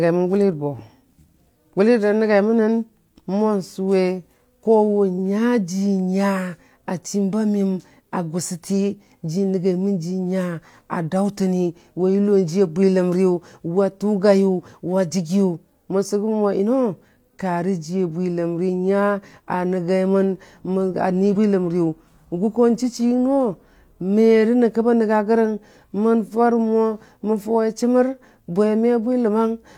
nənguimən gulər bo, gun gʊlər dən nəngaimənən mo sʊwe ko wənya ji nya a chimba məyam a gʊsti, ji nənyaimən ji nya a dartə mo wa yʊlo jiya bwiləmtiyʊ wa tʊgayen wa jəyiyʊ, mən sʊgʊmən mo yinoo karə jiya bwiləmti nya a nəngaimən a nii bwiləmriyʊ gʊkoo n chichiyəng noo mərə nyənkə bən nənga yərəng mən farə mo mən fawe chəmər, bwe me bwiləmang